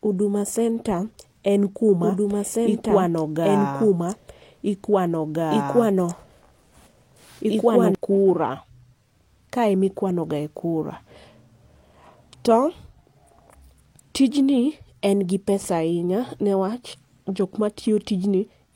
huduma center en ku ma ikwano ga ikwano kura kae ema ikwano ga kura. To tijni en gi pesa ainya ne wach jok ma tiyo tijni